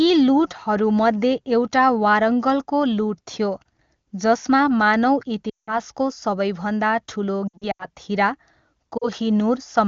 यी लुटहरूमध्ये एउटा वारङ्गलको लुट थियो जसमा मानव इतिहासको सबैभन्दा ठुलो ज्ञात हिरा, कोहईनुर